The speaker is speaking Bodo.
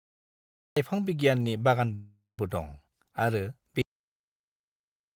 लाइफां बिगियाननि बागानबो दं आरो